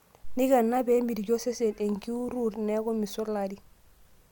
Neiko ena pee emitiki osesen enkiurrur neeku misulari.